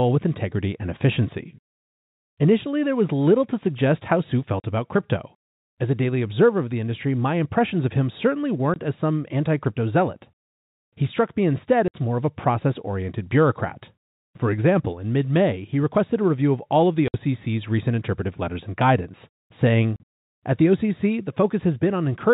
role with integrity and efficiency. Initially, there was little to suggest how Hsu felt about crypto. As a daily observer of the industry, my impressions of him certainly weren't as some anti crypto zealot. He struck me instead as more of a process oriented bureaucrat. For example, in mid May, he requested a review of all of the OCC's recent interpretive letters and guidance, saying, At the OCC, the focus has been on encouraging